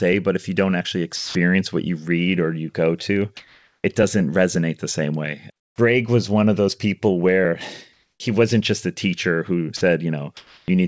day but if you don't actually experience what you read or you go to, it doesn't resonate the same way. Greg was one of those people where he wasn't just a teacher who said, you know, you need